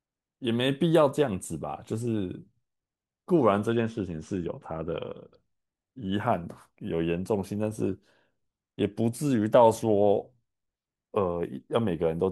也没必要这样子吧。就是固然这件事情是有它的遗憾，有严重性，但是也不至于到说，呃，要每个人都